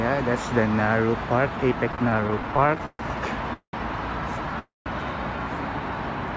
yeah, that's the Naru Park, Apec Naru Park.